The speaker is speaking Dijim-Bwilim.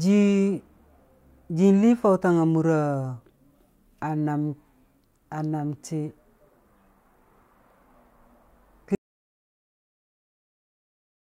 jii n'lii faʊtang a mura anam anamti, kən